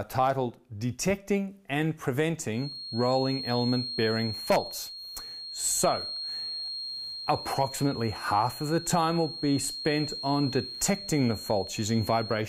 titled Detecting and Preventing Rolling Element Bearing Faults. So, approximately half of the time will be spent on detecting the faults using vibration